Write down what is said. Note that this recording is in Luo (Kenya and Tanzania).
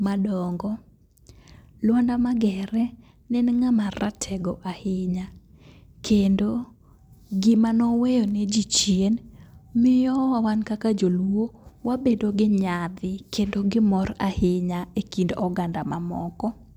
ma dongo. Luanda Magere ne en ng'ama ratego ahinya, kendo gima noweyo ne ji chien miyo wa wan kaka jo Luo wabedo gi nyadhi kendo gi mor ahinya e kind oganda ma moko.